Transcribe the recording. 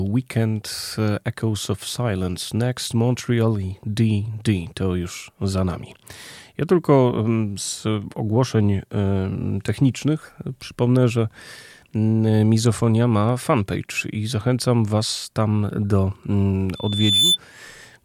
Weekend e, Echoes of Silence Next Montreal DD to już za nami. Ja tylko mm, z ogłoszeń e, technicznych przypomnę, że mm, Mizofonia ma fanpage i zachęcam Was tam do mm, odwiedzin